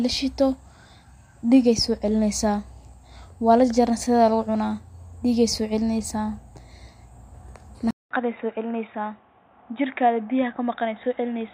la shiito dhigay soo celineysa, waa la jarjarana sideda lugu cunaa, dhigay soo celineysa nafaqay soo celineysa, jirkaga biyaha kamaqan ayay soo celineysa